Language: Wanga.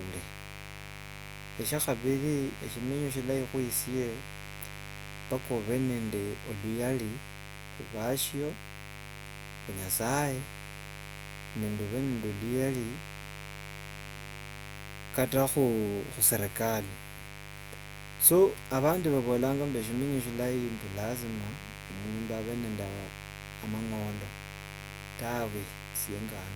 eshakhabiri, eshimenyi shilayi khueyusia mpaka obe nende oluyari mubashyio, hu- nyasaye nende obe nende oluyari kata khuserikali. So abandi bhabolanga mbu eshimenyi shilayi mbu lazima mundu obe nende amang'ondo, tawe esie- ngana.